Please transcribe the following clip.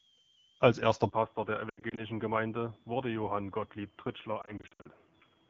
Als erster Pastor der evangelischen Gemeinde wurde Johann Gottlieb Tritschler eingestellt.